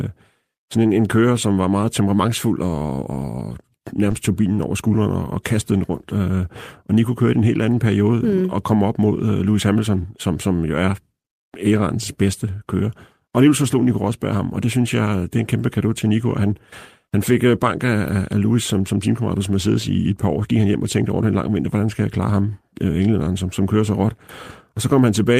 sådan en, en kører, som var meget temperamentsfuld og, og nærmest turbinen over skulderen og, og kastede den rundt. Øh, og Nico kørte en helt anden periode mm. og kom op mod øh, Lewis Hamilton, som, som jo er Erans bedste kører. Og alligevel så slog Nico Rosberg ham, og det synes jeg, det er en kæmpe gave til Nico. Han, han fik øh, bank af, af Lewis som, som teamkammerat hos Mercedes i, i et par år. gik han hjem og tænkte over den lang vinter, hvordan skal jeg klare ham, øh, englænderen, som, som kører så råt. Og så kom han tilbage